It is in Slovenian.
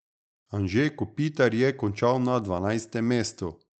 Anže Kopitar je končal na dvanajstem mestu.